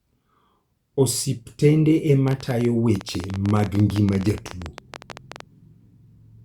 Osiptende ema tayo weche mag ngima jotuo.